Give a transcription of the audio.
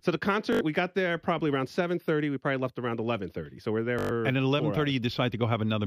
So the concert, we got there probably around 7.30. We probably left around 11.30. So we are there for And at 11.30, you decide to go have another